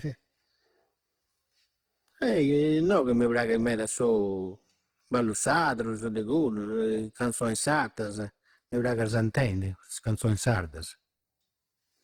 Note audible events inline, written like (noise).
eh (hesitation) no è chi mi praghi meda su (hesitation) ballu sadrusu, de cuddu. (hesitation) Canzoi sardasa, mi praghi a da sa intendi is canzoi sardasa.